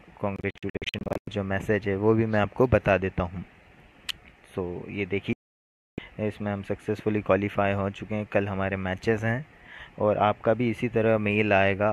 congratulation वाला जो message है वो भी मैं आपको बता देता हूँ सो so, ये देखिए इसमें हम सक्सेसफुली क्वालिफाई हो चुके हैं कल हमारे मैचेस हैं और आपका भी इसी तरह मेल आएगा